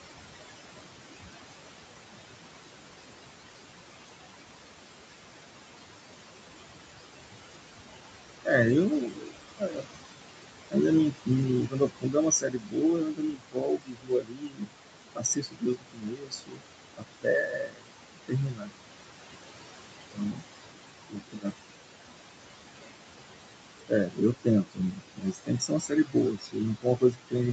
É, eu, eu ainda, ainda me, me- quando, eu- quando é uma série boa, eu ainda me empolgo, vou ali, assisto desde o começo até terminar. Então, eu tenho. É, eu tento ainda, mas tem que ser uma série boa. Se não for uma coisa que prende minha